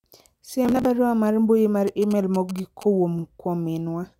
siemna barua mar mbui mar email mogik kowuok kuom minwa